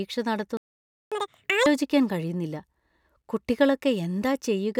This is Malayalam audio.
നടത്തുന്നത് ആലോചിക്കാൻ കഴിയുന്നില്ല; കുട്ടികളൊക്കെ എന്താ ചെയ്യുക